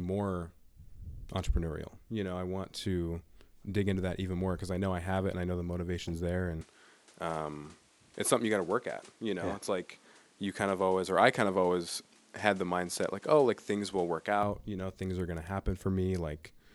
more entrepreneurial. You know, I want to dig into that even more because I know I have it and I know the motivation's there and um, it's something you got to work at. You know, yeah. it's like you kind of always or I kind of always had the mindset like oh like things will work out. You know, things are going to happen for me. Like